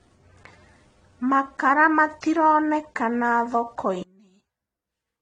Makara matironekana thokoinĩ.